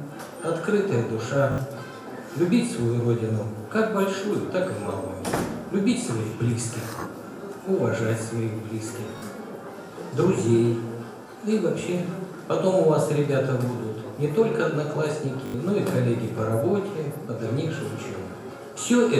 открытая душа. Любить свою родину, как большую, так и малую. Любить своих близких, уважать своих близких, друзей. И вообще, потом у вас, ребята, будут не только одноклассники, но и коллеги по работе, по дальнейшему учебу. Все